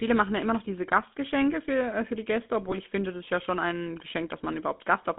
viele machen ja immer noch diese Gastgeschenke für, äh, für die Gäste, obwohl ich finde, das ist ja schon ein Geschenk, dass man überhaupt Gast auf